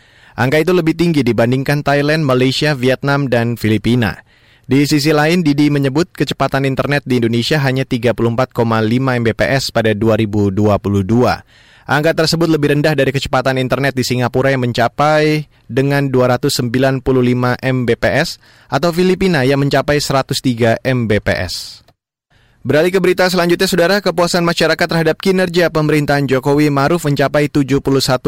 Angka itu lebih tinggi dibandingkan Thailand, Malaysia, Vietnam, dan Filipina. Di sisi lain, Didi menyebut kecepatan internet di Indonesia hanya 34,5 Mbps pada 2022. Angka tersebut lebih rendah dari kecepatan internet di Singapura yang mencapai dengan 295 Mbps atau Filipina yang mencapai 103 Mbps. Beralih ke berita selanjutnya, Saudara, kepuasan masyarakat terhadap kinerja pemerintahan Jokowi Maruf mencapai 71,3